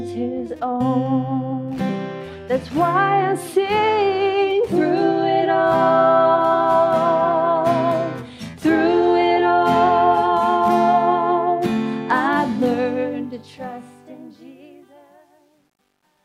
his own. That's why I sing.